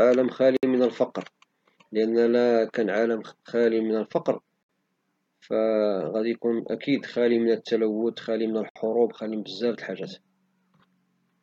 عالم خالي من الفقر لان الى كان عالم خالي من الفقر غادي يكون اكيد خالي من التلوث خالي من الحروب خالي من بزاف د الحاجات